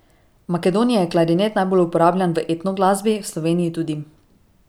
V Makedoniji je klarinet najbolj uporabljan v etno glasbi, v Sloveniji tudi.